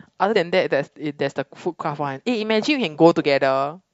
other than that that's is that's the food craft one eh image you can go together